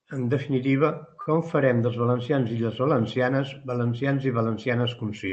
En definitiva, ¿com farem dels valencians i les valencianes valencians i valencianes